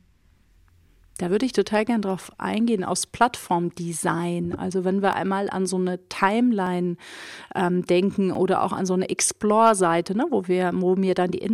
Da würde ich total gern drauf eingehen, aus Plattformdesign. Also wenn wir einmal an so eine Timeline ähm, denken oder auch an so eine Explore-Seite, ne, wo wo mir dann die